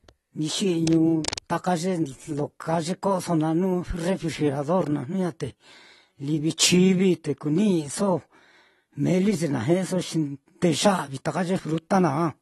Ni xi'iñu taka ye lo kaa ye ko'oso naá nuu refrigerador naá jnu ñate livi chivi, te kú ni'iso meeli ye na o, xi ndeya'vi taka ye fruta naá.